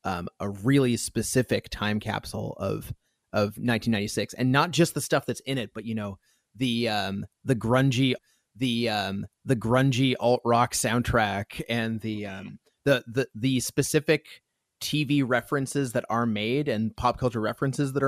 um, a really specific time capsule of of 1996, and not just the stuff that's in it, but you know the um, the grungy alt rock soundtrack and the um, mm-hmm. the the the specific TV references that are made and pop culture references that are